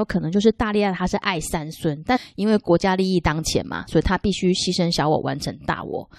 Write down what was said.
可能就是大力大他是爱三孙，但因为国家利益当前嘛，所以他必须牺牲小我完成大我。